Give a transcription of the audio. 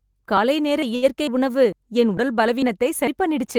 காலை நேர இயற்கை உணவு என் உடல் பலவீனத்தை சரிபண்ணிடுச்சு.